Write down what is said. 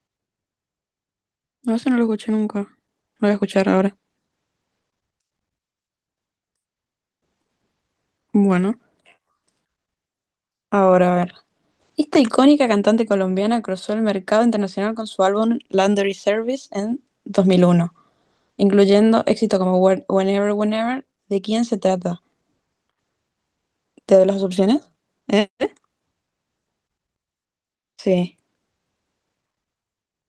No, eso no lo escuché nunca. Lo voy a escuchar ahora. Bueno, ahora a ver. Esta icónica cantante colombiana cruzó el mercado internacional con su álbum Laundry Service en 2001, incluyendo éxitos como When- Whenever, Whenever. ¿De quién se trata? ¿Te doy las opciones? Eh, Sí.